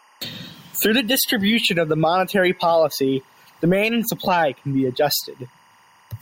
Through the distribution of the monetary policy, demand and supply can be adjusted.